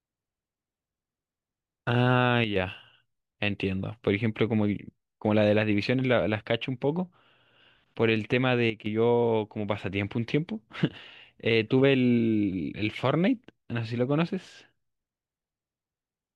Ah, ya. Entiendo. Por ejemplo, como, como la de las divisiones la- las cacho un poco por el tema de que yo, como pasatiempo un tiempo, eh, tuve el, el Fortnite. No sé si lo conoces.